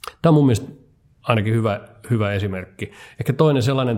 tämä on mun mielestä ainakin hyvä, hyvä esimerkki. Ehkä toinen sellainen